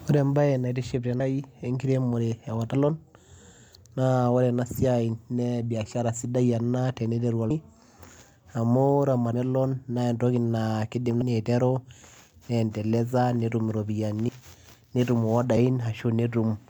Oree ebayee naitiship tena siai enkiremoree ee watermelon naa biashara sidai ena naa entoki nayau iropiyianii netum iyoodai sidain